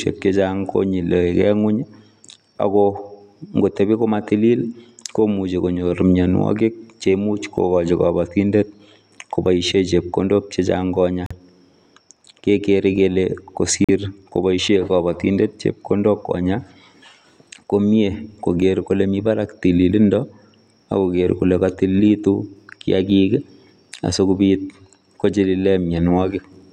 chechang konyule kei ngony akongotebi komo tilil komuchi konyor mianwokik cheimuchi cheimuch kokochi kapatindet koboisie chepkondok chechang konya. Kekere kele kosir koboisie kapatindet chepkondok konya komie koker kole mi barak tililindo akoker kole katililitu kiakik asikobiit kochilile mianwokik.